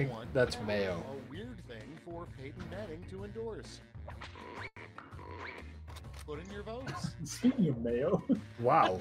think one. that's Mayo. A weird thing for Peyton Manning to endorse. Put in your votes. Speaking of Mayo. Wow.